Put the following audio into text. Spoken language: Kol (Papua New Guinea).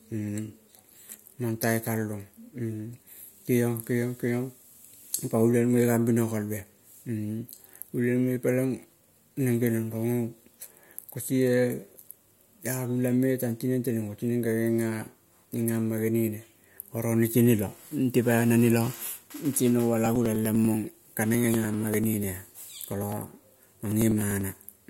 mang tage kalong. Kegiong, kegiong, kegiong pa ulielmoi peleng neng geniong rong oh. Ko ti-e ah gulang me tang tineng teneng ko ti neng ka genga ma genene. Oro nete nelo. Nete paiva nane lo nete nauo la gulang. Kaneng genga ma genene ah. Kolo mange mana,